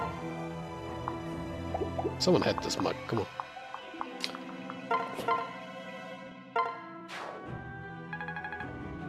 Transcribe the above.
Someone had this mug. Come on.